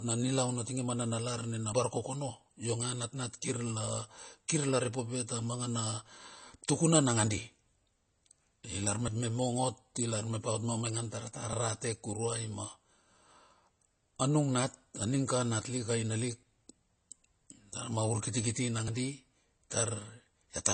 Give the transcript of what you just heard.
na nilaun atinge ma ananalar nena barkokono. Iong a natnat kir la kirla repope tamamgana tukuna nangadi. I lar mep memong ot i lar mep a ot mamaingan tar ata rarate kuruai ma anung nataning ka natlik a ina lik. Tar ma urkitikiti nangandi. Tar ia